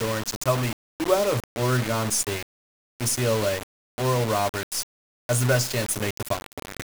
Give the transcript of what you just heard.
Orange. So tell me, who out of Oregon State, UCLA, Oral Roberts has the best chance to make the Final Four here?